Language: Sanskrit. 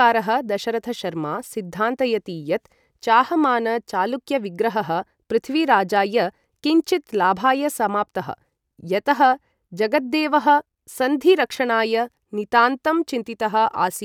दशरथशर्मा सिद्धान्तयति यत् चाहमान चालुक्य विग्रहः पृथ्वीराजाय किञ्चित् लाभाय समाप्तः, यतः जगद्देवः सन्धि रक्षणाय नितान्तं चिन्तितः आसीत्